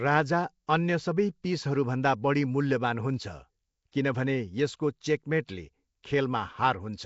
राजा अन्य सबै पिसहरूभन्दा बढी मूल्यवान हुन्छ किनभने यसको चेकमेटले खेलमा हार हुन्छ।